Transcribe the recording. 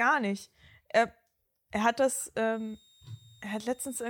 gar nicht. Er, er hat das, ähm, er hat letztens